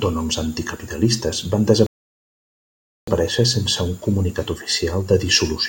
Autònoms Anticapitalistes van desaparèixer sense un comunicat oficial de dissolució.